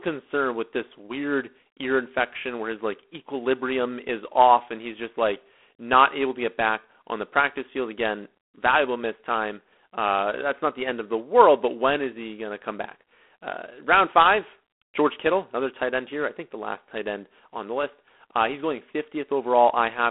concerned with this weird ear infection where his like equilibrium is off and he's just like not able to get back on the practice field again. Valuable missed time. Uh, that's not the end of the world, but when is he going to come back? Uh, round five, George Kittle, another tight end here. I think the last tight end on the list. Uh, he's going 50th overall. I have